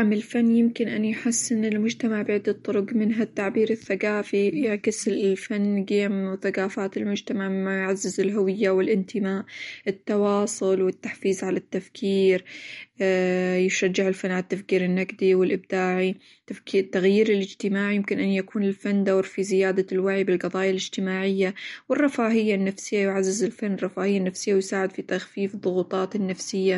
الفن يمكن أن يحسن المجتمع بعدة طرق منها: التعبير الثقافي، يعكس الفن قيم، وثقافات المجتمع ما يعزز الهوية، والإنتماء، التواصل، والتحفيز على التفكير، يشجع الفنان على التفكير النقدي، والإبداعي، -تفكي- التغيير الإجتماعي يمكن أن يكون للفن دور في زيادة الوعى بالقظايا الإجتماعية، والرفاهية النفسية، يعزز الفن الرفاهية النفسية، ويساعد فى تخفيف ظغوطات النفسية.